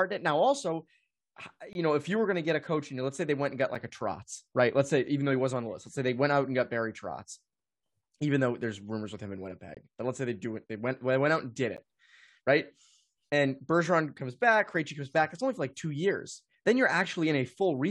in it. Now, also you know, if you were going to get a coach, you know, let's say they went and got like a Trotz, right? Let's say, even though he was on the list, let's say they went out and got Barry Trotz, even though there's rumors with him in Winnipeg, but let's say they do it. They went, they went out and did it, right? And Bergeron comes back, Krejci comes back. It's only for like two years. Then you're actually in a full